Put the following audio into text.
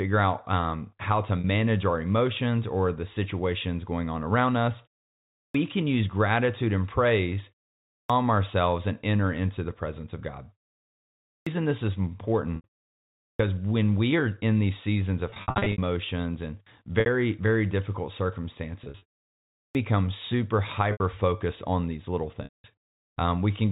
figure out um, how to manage our emotions or the situations going on around us, we can use gratitude and praise calm ourselves and enter into the presence of God. reason this is important because when we are in these seasons of high emotions and very, very difficult circumstances, become super hyper focused on these little things. Um, we can